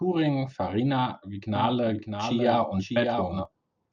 Touring, Farina, Vignale, Ghia und Bertone.